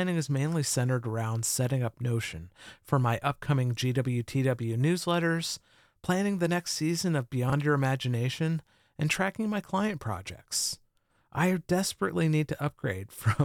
is mainly centered around setting up Notion for my upcoming GWTW newsletters, planning the next season of Beyond Your Imagination, and tracking my client projects. I desperately need to upgrade from